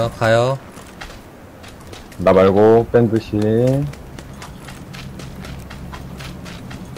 가요 나 말고 밴드씨자